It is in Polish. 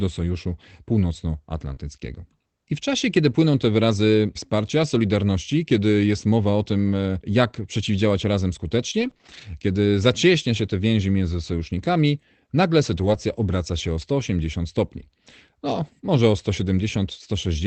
do Sojuszu Północnoatlantyckiego. I w czasie, kiedy płyną te wyrazy wsparcia, solidarności, kiedy jest mowa o tym, e, jak przeciwdziałać razem skutecznie, kiedy zacieśnia się te więzi między sojusznikami, nagle sytuacja obraca się o 180 stopni. No, może o 170, 160,